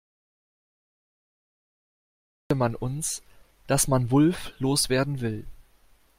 man uns, dass man Wulff loswerden will.